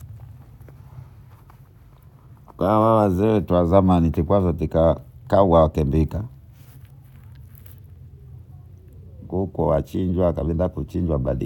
hawa wazee wazamani kikwazo kitawakendika. Nguku achinjwa alendakuchinjwa